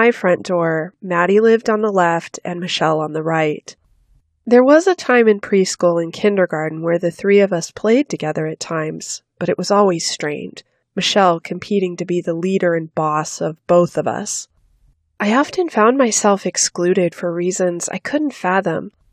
front door, Maddie lived on the left and Michelle on the right. There was a time in preschool and kindergarten where the three of us played together at times, but it was always strained, Michelle competing to be the leader and boss of both of us. I often found myself excluded for reasons I couldn't fathom.